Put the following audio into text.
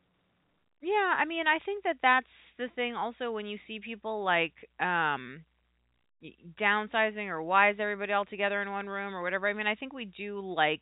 Yeah, I mean, I think that that's the thing also when you see people like um downsizing or why is everybody all together in one room or whatever. I mean, I think we do like